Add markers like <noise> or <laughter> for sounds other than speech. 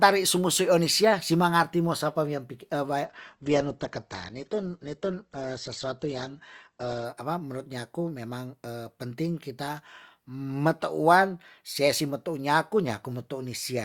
Mantari sumusi eni sia, si mangarti mo sapa wi <hesitation> wianu taketani tun- nitun <hesitation> sesuatu yang <hesitation> apa, menurut nyaku penting kita mete'uan sie si metou nyaku, nyaku metou ni sian